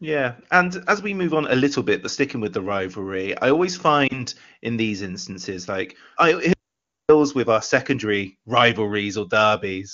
Yeah. And as we move on a little bit, but sticking with the rivalry, I always find in these instances, like, I, it feels with our secondary rivalries or derbies